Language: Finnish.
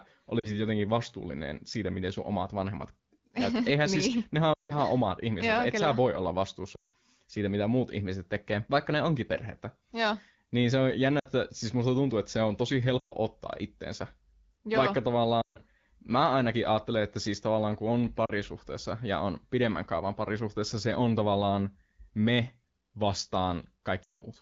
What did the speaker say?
olisit jotenkin vastuullinen siitä, miten sun omat vanhemmat Eihän siis, niin. siis, nehän on ihan omat ihmiset, et kyllä. sä voi olla vastuussa siitä, mitä muut ihmiset tekee, vaikka ne onkin perheitä. Joo. Niin se on jännä, että siis musta tuntuu, että se on tosi helppo ottaa itteensä. Joo. Vaikka tavallaan mä ainakin ajattelen, että siis tavallaan kun on parisuhteessa ja on pidemmän kaavan parisuhteessa, se on tavallaan me vastaan kaikki muut.